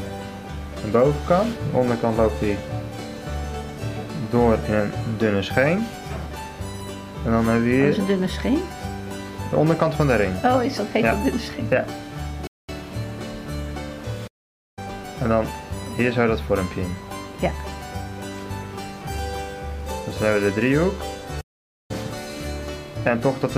De bovenkant, de onderkant loopt die door in een dunne scheen. En dan hebben we oh, hier... is een dunne scheen? De onderkant van de ring. Oh, is dat heet dunne scheen? Ja. En dan hier zou dat vormpje in. Ja. Dus dan hebben we de driehoek. En toch dat